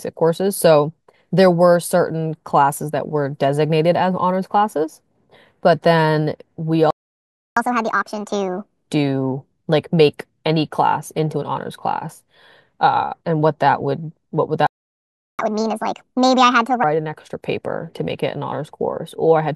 courses. So there were certain classes that were designated as honors classes. But then we also had the option to do like make any class into an honors class. Uh, and what that would what would that would mean is like maybe I had to write an extra paper to make it an honors course, or I had